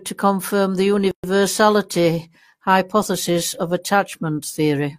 to confirm the universality hypothesis of attachment theory.